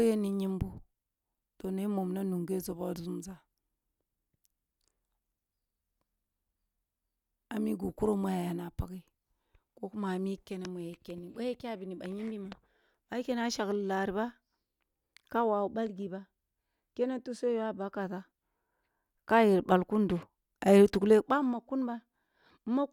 yen ni yimbo toh ya mumna nunge dobo nzumza, ami ghu kuro mu a ya na pa ghe ko kuma a mi kene mu ya kenni, ɓoh ya kyah bini ba yimbi ma ya kene shakli lah ri ba ka wawu ɓah makkun ba, makkun